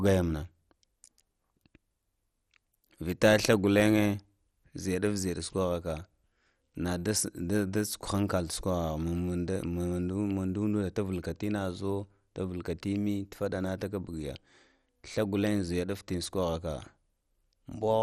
oge na, vita sla gulen zə ga nutzəiya da squaha nda suqhən nda sqhankal nda saquahaka ma nduna tavika ina zho ta vika imi ta fdana taka buwo sla gulen chiya dittin squa haka mbow